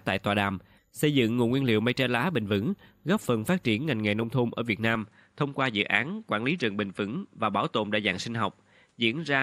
tại tòa đàm xây dựng nguồn nguyên liệu mây tre lá bền vững, góp phần phát triển ngành nghề nông thôn ở Việt Nam thông qua dự án quản lý rừng bền vững và bảo tồn đa dạng sinh học diễn ra